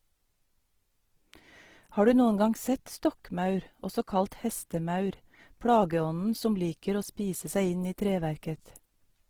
Har du noen gang sett stokkmaur, også kalt hestemaur, plageånden som liker å spise seg inn i treverket?